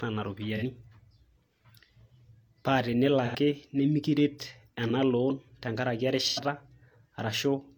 nena ropiyiani paa tenelo ake nimiret ena loan tenkaraki erishata ashu